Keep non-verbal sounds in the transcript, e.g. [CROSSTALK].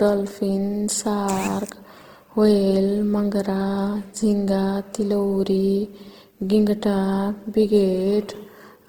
dolphin, SAARC, [NOISE] whale, मंगारा, झिंगा, तिलोरी, गिंगटा, बिगेट,